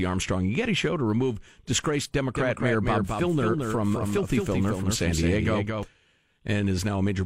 the Armstrong Getty show to remove disgraced Democrat Mayor Bob Filner from uh, filthy Filner from San Diego and is now a major